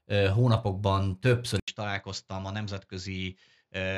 hónapokban többször is találkoztam a nemzetközi